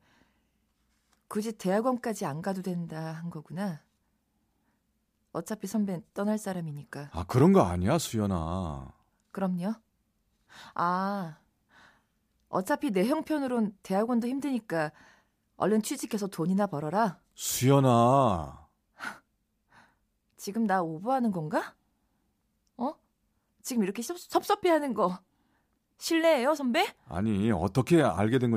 굳이 대학원까지 안 가도 된다 한 거구나. 어차피 선배 떠날 사람이니까. 아, 그런 거 아니야, 수연아. 그럼요. 아, 어차피 내 형편으론 대학원도 힘드니까 얼른 취직해서 돈이나 벌어라. 수연아. 지금 나 오버하는 건가? 어? 지금 이렇게 섭, 섭섭해하는 거 실례예요, 선배? 아니, 어떻게 알게 된